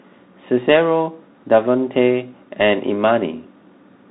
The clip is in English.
Cicero Davonte and Imani